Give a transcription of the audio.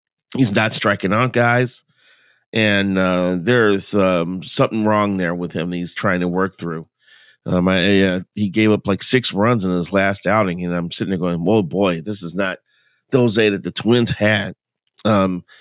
He's not striking out guys. And uh, there's um, something wrong there with him he's trying to work through. Um, I, uh, he gave up like six runs in his last outing, and I'm sitting there going, "Whoa, boy, this is not those eight that the Twins had." Um,